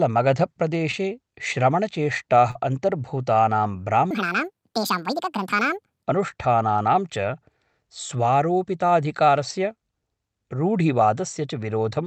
कोसलमगधप्रदेशे श्रमणचेष्टाः अन्तर्भूतानां ब्राह्मणानां, तेषां वैदिकग्रन्थानाम्, अनुष्ठानानां च स्वारोपिताधिकारस्य, रूढिवादस्य च विरोधम्